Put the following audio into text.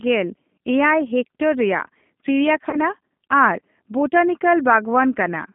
ᱜᱮᱞ ᱮᱭᱟᱭᱼᱦᱮᱠᱴᱚᱨ ᱨᱮᱭᱟᱜ ᱪᱤᱲᱤᱭᱟᱠᱷᱟᱱᱟ ᱟᱨ ᱵᱳᱴᱟᱱᱤᱠᱮᱞ ᱵᱟᱜᱽᱣᱟᱱ ᱠᱟᱱᱟ ᱾